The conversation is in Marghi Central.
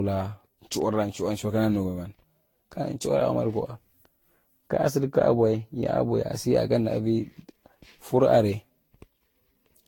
mwatawula chiwur’ra shuwan shuwan kayara nu wagan kai chuwar na bwamadiko kaa sudi kaabwae yabwae yasi yaganda evi fur area